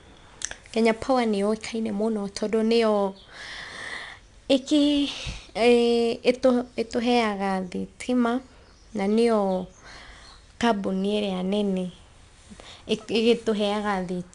Kenya Power nĩ yũĩkaine mũno tondũ nĩyo ĩtũheaga thitima na nĩyo kambuni ĩrĩa nene ĩgĩtũheaga thitima